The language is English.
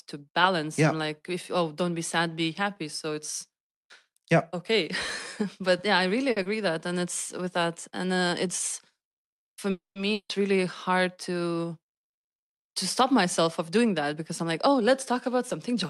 to balance yeah. and like if oh don't be sad be happy so it's yeah okay but yeah i really agree that and it's with that and uh, it's for me it's really hard to to stop myself of doing that because i'm like oh let's talk about something